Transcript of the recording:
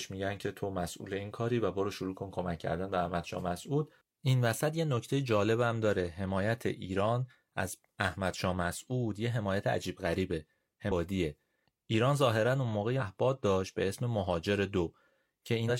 میگن که تو مسئول این کاری و برو شروع کن کمک کردن به احمد مسعود این وسط یه نکته جالب هم داره حمایت ایران از احمدشاه مسعود یه حمایت عجیب غریبه پهبادیه ایران ظاهرا اون موقع یه پهپاد داشت به اسم مهاجر دو که اینها ازش